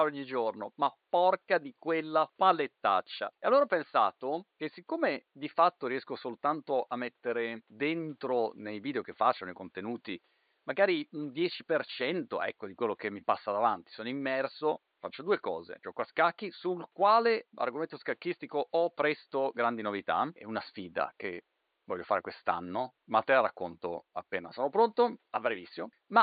ogni giorno, ma porca di quella palettaccia. E allora ho pensato che siccome di fatto riesco soltanto a mettere dentro nei video che faccio, nei contenuti, magari un 10% ecco, di quello che mi passa davanti, sono immerso faccio due cose. Gioco a scacchi, sul quale argomento scacchistico ho presto grandi novità. È una sfida che voglio fare quest'anno, ma te la racconto appena sono pronto, a brevissimo, ma